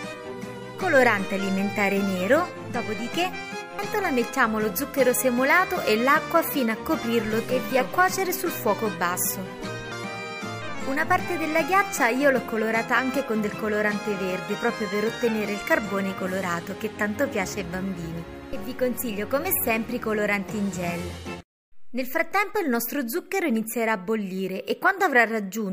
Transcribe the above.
Colorante alimentare nero, dopodiché pentola mettiamo lo zucchero semolato e l'acqua fino a coprirlo e via cuocere sul fuoco basso. Una parte della ghiaccia io l'ho colorata anche con del colorante verde, proprio per ottenere il carbone colorato che tanto piace ai bambini. E vi consiglio come sempre i coloranti in gel. Nel frattempo il nostro zucchero inizierà a bollire e quando avrà raggiunto